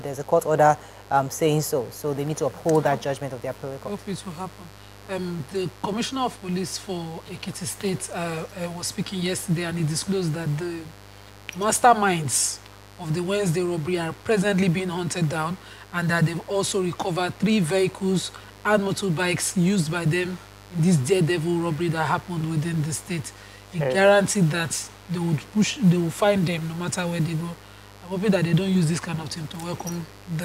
there's a court order um, saying so. So they need to uphold that judgment of the appellate court. I hope it will happen. Um, the commissioner of police for Ekiti State uh, uh, was speaking yesterday and he disclosed that the masterminds of the Wednesday robbery are presently being hunted down and that they've also recovered three vehicles and motorbikes used by them in this daredevil robbery that happened within the state. He okay. guaranteed that they would push, they will find them no matter where they go. I'm hoping that they don't use this kind of thing to welcome